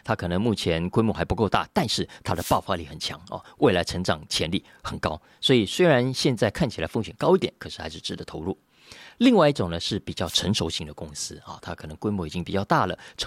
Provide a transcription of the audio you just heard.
它可能目前规模还不够大，但是它的爆发力很强，哦，未来成长潜力很高，所以虽然现在看起来风险高一点，可是还是值得投入。另外一种呢是比较成熟型的公司啊，它可能规模已经比较大了，成